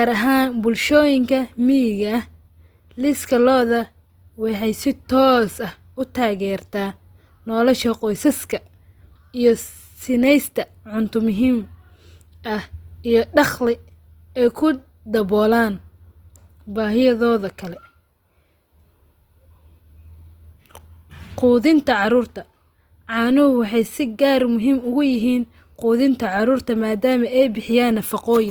ahan bulshoyinka miyeqa aah liska lo`odha ah waxay si toos aah utagerta nolasha qoysaska iyo sinesta cunta muhiim aah iyo dagli aay kudawoolan bahiyoyodha kale qudhinta carorta canuhu waxay si gaar muhim u yihin qudhinta carurta madama ay bixiyan nafaqoyiin.